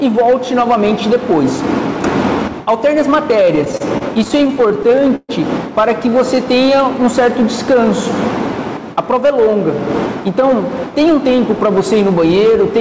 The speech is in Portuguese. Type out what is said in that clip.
e volte novamente depois. Alterne as matérias. Isso é importante para que você tenha um certo descanso. A prova é longa. Então, tem um tempo para você ir no banheiro, tem